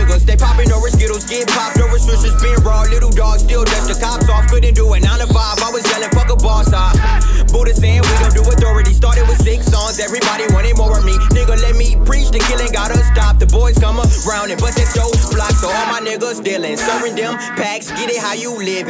popping, or it's Skittles get popped, or it's Switches been raw. Little dog still dust the cops off, couldn't do it. Nine to five, I was yelling, fuck a boss. I Buddha saying we don't do authority. Started with six songs, everybody wanted more of me. Nigga, let me preach. The killing gotta stop. The boys come around and bust that dope. So all my niggas dealing, serving them packs, get it how you living.